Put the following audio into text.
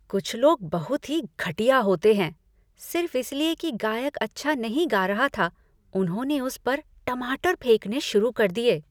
कुछ लोग बहुत ही घटिया होते हैं। सिर्फ इसलिए कि गायक अच्छा नहीं गा रहा था, उन्होंने उस पर टमाटर फेंकने शुरू कर दिए ।